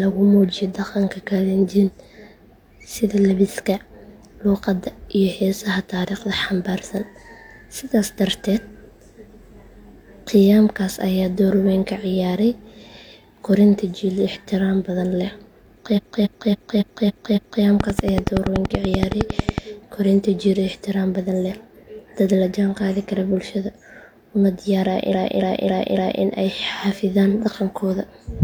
lagu muujiyo dhaqanka kalenjiin sida labiska, luqadda, iyo heesaha taariikhda xambaarsan. Sidaas darteed qiyamkaas ayaa door weyn ka ciyaaray korinta jiil ixtiraam badan leh, dad la jaanqaadi kara bulshada una diyaar ah in ay xafidaan dhaqankooda.